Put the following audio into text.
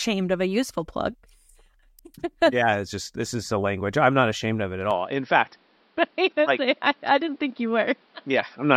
ashamed of a useful plug. yeah, it's just this is the language. I'm not ashamed of it at all. In fact, I, like, say, I, I didn't think you were. Yeah, I'm not